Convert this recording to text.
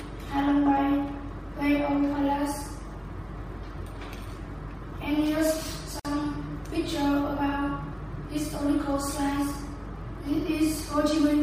Halong Bay, Bay of Palace. And here's some picture about historical sites this is Ho Chi Minh